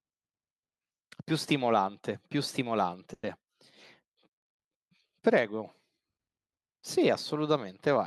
Più stimolante, più stimolante. Prego. Sì, assolutamente, vai.